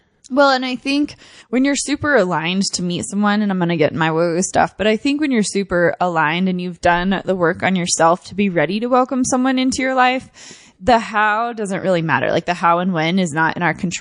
Well, and I think when you're super aligned to meet someone, and I'm going to get my woo woo stuff, but I think when you're super aligned and you've done the work on yourself to be ready to welcome someone into your life, the how doesn't really matter. Like the how and when is not in our